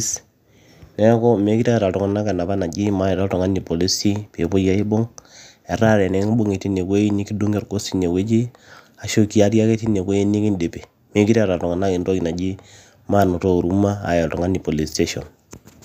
neeku meekure eeta iltung'anak enapa naji maita oltung'ani irpolisi peepui aaibung etaaa tenikimbung'i tine wueji nikidung'i orgos tine wueji ashuu kiari ake tine wueji nikindipi meekure eeta iltung'anak entoki naji manoto huruma aaya oltung'ani police station